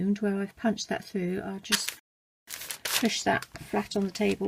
where I've punched that through I'll just push that flat on the table